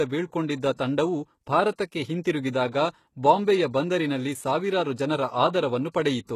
ಬೀಳ್ಕೊಂಡಿದ್ದ ತಂಡವು ಭಾರತಕ್ಕೆ ಹಿಂತಿರುಗಿದಾಗ ಬಾಂಬೆಯ ಬಂದರಿನಲ್ಲಿ ಸಾವಿರಾರು ಜನರ ಆದರವನ್ನು ಪಡೆಯಿತು.